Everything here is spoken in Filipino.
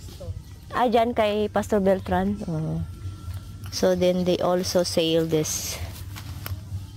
Pastor. Ah, dyan kay Pastor Beltran? Hmm. So, then they also sell this.